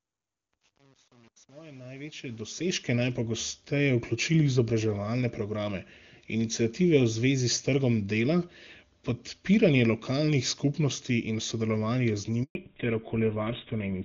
Vprašani so med svoje največje dosežke najpogosteje vključili izobraževalne programe, iniciative v zvezi s trgom dela, podpiranje lokalnih skupnosti in sodelovanje z njimi ter okoljevarstvene